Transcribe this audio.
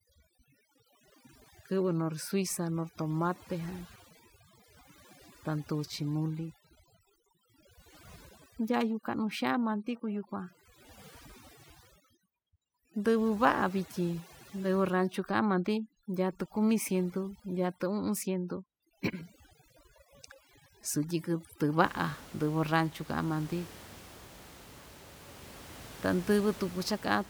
Kɨ'vɨ norsuiza nortomate jan, ta ndu‑chi muli ndayu ka'nu xaan ma‑ndi kuu yukuan ndɨvɨ va'a vityin ndɨvɨ ranchu ka'a ma‑ndi ndya‑tɨ kumi siendu, ndya‑tɨ u'un siendu, sutyi kɨtɨ va'a ndɨvɨ ranchu ka'an maa‑ndi ta ndɨvɨ tuku cha ka'an